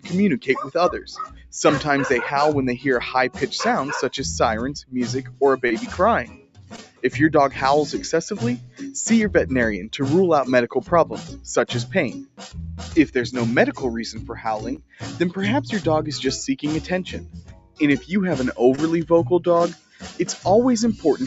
communicate with others. Sometimes they howl when they hear high-pitched sounds such as sirens, music, or a baby crying. If your dog howls excessively, see your veterinarian to rule out medical problems, such as pain. If there's no medical reason for howling, then perhaps your dog is just seeking attention. And if you have an overly vocal dog, it's always important